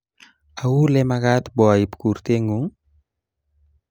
Au lemakaat boib kurtengu?